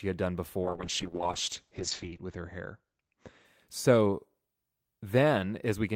had done before when she washed his feet with her hair. So then, as we